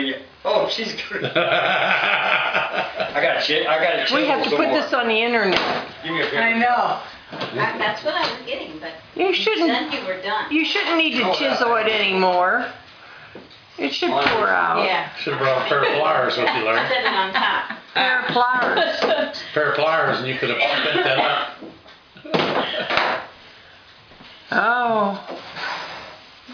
Oh, she's good. got ch- I got We have to put this on the internet. Give me a paper. I know. I- That's what I was getting, but You shouldn't, you were done. you shouldn't need to chisel it anymore. It should pour out. Yeah, Should've brought a pair of pliers with you, Larry. sitting on top. Pair of pliers. Pair of pliers and you could've bent that up. Oh,